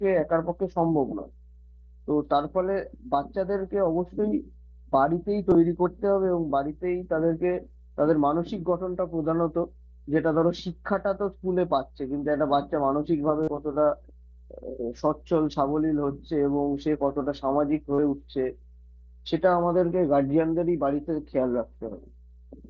একার পক্ষে সম্ভব নয় তো তার ফলে বাচ্চাদেরকে অবশ্যই বাড়িতেই তৈরি করতে হবে এবং বাড়িতেই তাদেরকে তাদের মানসিক গঠনটা প্রধানত যেটা ধরো শিক্ষাটা তো স্কুলে পাচ্ছে কিন্তু একটা বাচ্চা মানসিক ভাবে কতটা আহ, সচ্ছল সাবলীল হচ্ছে এবং সে কতটা সামাজিক হয়ে উঠছে সেটা আমাদেরকে গার্জিয়ানদেরই বাড়িতে খেয়াল রাখতে হবে